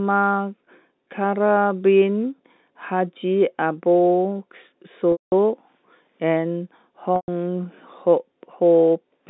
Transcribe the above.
Rama Kannabiran Haji Ambo Sooloh and Fong Hoe